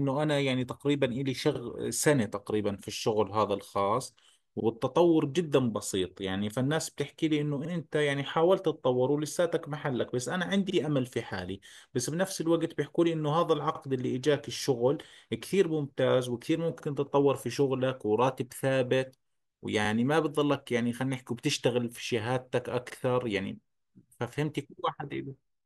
انه انا يعني تقريبا الي شغ... سنة تقريبا في الشغل هذا الخاص والتطور جدا بسيط يعني فالناس بتحكي لي انه انت يعني حاولت تتطور ولساتك محلك بس انا عندي امل في حالي بس بنفس الوقت بيحكوا لي انه هذا العقد اللي اجاك الشغل كثير ممتاز وكثير ممكن تتطور في شغلك وراتب ثابت ويعني ما بتضلك يعني خلينا نحكي بتشتغل في شهادتك اكثر يعني ففهمتي كل واحد إله-